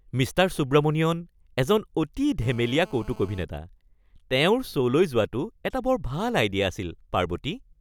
Mister Subramanian এজন অতি ধেমেলীয়া কৌতুক অভিনেতা। তেওঁৰ শ্ব'লৈ যোৱাটো এটা বৰ ভাল আইডিয়া আছিল, পাৰ্বতী।